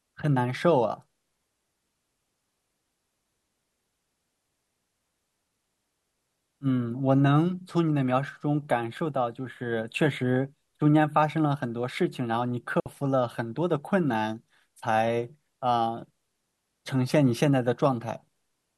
很难受啊，嗯，我能从你的描述中感受到，就是确实中间发生了很多事情，然后你克服了很多的困难，才啊，呃呈现你现在的状态。